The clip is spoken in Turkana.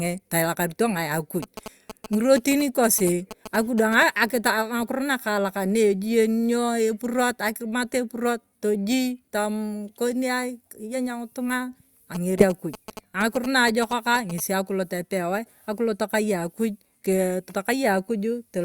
italakarito ng'ai akuji ng'irotin kosi akidwang aa aki ng'akiro nakaalak na ejie ny'o epurot akimat epurot. tojii tom mm koniai kiyeny ng'itung'a ang'erit akuj ang'akiro naajokaka ng'esi akilot epeoi akilot kai akuj kie kai akuju. tolot